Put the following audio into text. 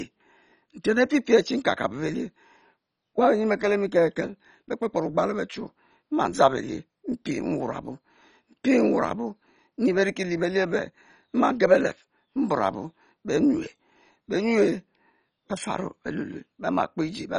nten apipie tche n' kajabo belie wa beh nyen beh kelimikekel beh kpekpe, ogbalo behtchow nma dazng belie mpie nwu rabo, mpie nwu rabo nyi berikilie nma gep belep mburabo benuyue, benyue beh faro beluelue beh ma kpe iji